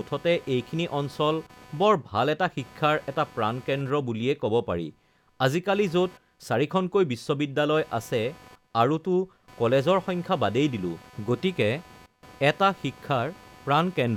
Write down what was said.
মুঠতে এইখিনি অঞ্চল বৰ ভাল এটা শিক্ষাৰ এটা প্ৰাণকেন্দ্ৰ বুলিয়ে ক'ব পাৰি আজিকালি য'ত চাৰিখনকৈ বিশ্ববিদ্যালয় আছে আৰুতো কলেজৰ সংখ্যা বাদেই দিলোঁ গতিকে এটা শিক্ষাৰ প্ৰাণকেন্দ্ৰ